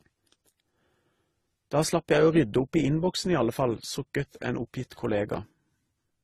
Da slapp jeg å rydde opp i innboksen i alle fall, sukket en oppgitt kollega.